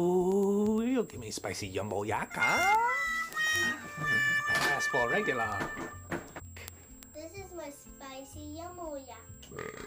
Ooh. You'll give me spicy yumbo yaka for regular. This is my spicy yamoya.